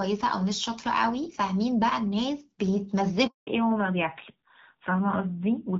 كويسه او ناس شاطره قوي فاهمين بقى الناس بيتمزجوا ايه وهما بياكلوا فاهمه قصدي